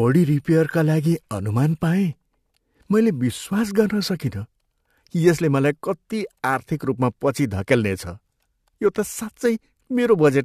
Body रिपेयरका लागि अनुमान पाएँ, मैले विश्वास गर्न सकिन कि यसले मलाई कति आर्थिक रूपमा पछि धकेल्नेछ। यो त साँच्चै मेरो बजेटका